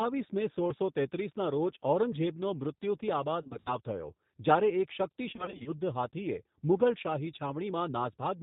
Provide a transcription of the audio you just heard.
અઠ્ઠાવીસ મે ઓળસો તેત્રીસના રોજ, ઔરંગઝેબનો મૃત્યુથી આબાદ બચાવ થયો જ્યારે એક શક્તિશાળી યુદ્ધ હાથીએ મુઘલ શાહી છાવણીમાં નાસભાગ